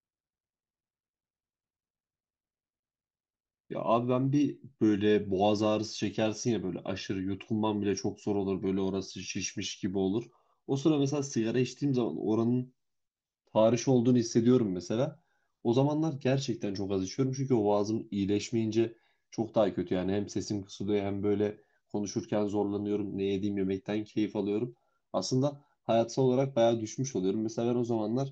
Ya abi ben bir böyle boğaz ağrısı çekersin ya böyle aşırı yutkunman bile çok zor olur böyle orası şişmiş gibi olur. O sıra mesela sigara içtiğim zaman oranın tarih olduğunu hissediyorum mesela. O zamanlar gerçekten çok az içiyorum çünkü o boğazım iyileşmeyince çok daha kötü yani hem sesim kısılıyor hem böyle konuşurken zorlanıyorum. Ne yediğim yemekten keyif alıyorum. Aslında hayatsal olarak bayağı düşmüş oluyorum. Mesela ben o zamanlar